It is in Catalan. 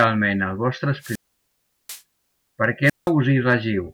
realment els vostres ¿per us hi regiu?